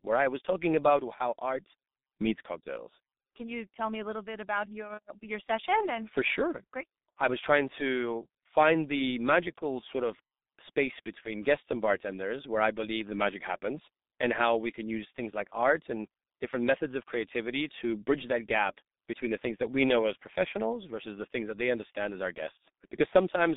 where I was talking about how art meets cocktails. Can you tell me a little bit about your your session? And for sure, great. I was trying to find the magical sort of space between guests and bartenders, where I believe the magic happens, and how we can use things like art and different methods of creativity to bridge that gap between the things that we know as professionals versus the things that they understand as our guests. Because sometimes